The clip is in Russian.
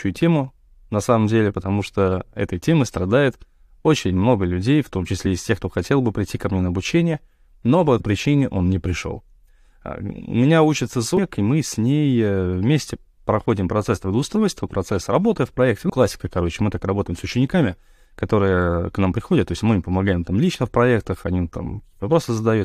тему, на самом деле, потому что этой темой страдает очень много людей, в том числе из тех, кто хотел бы прийти ко мне на обучение, но по причине он не пришел. А, у меня учится Зоя, человек, и мы с ней э, вместе проходим процесс трудоустройства, процесс работы в проекте, классика, короче, мы так работаем с учениками — которые к нам приходят, то есть мы им помогаем там лично в проектах, они там вопросы задают,